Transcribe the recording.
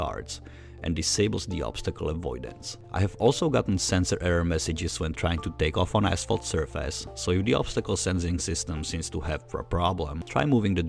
guards and disables the obstacle avoidance. I have also gotten sensor error messages when trying to take off on asphalt surface, so if the obstacle sensing system seems to have a problem, try moving the